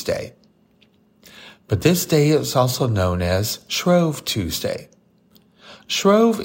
Tuesday. But this day is also known as Shrove Tuesday. Shrove